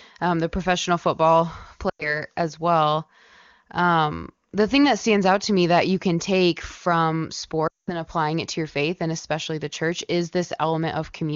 um, the professional football player as well, um, the thing that stands out to me that you can take from sports applying it to your faith and especially the church is this element of